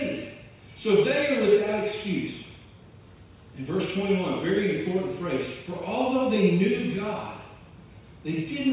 made. So they are without excuse. In verse 21, very important phrase, for although they knew God, they did